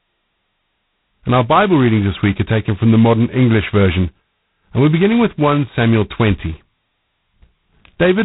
And our Bible readings this week are taken from the modern English version, and we're beginning with 1 Samuel 20. David